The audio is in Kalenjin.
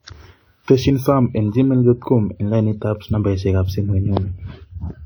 Tesyin sam en gmail dot com en lainit ab nambaisyek ab simoinyun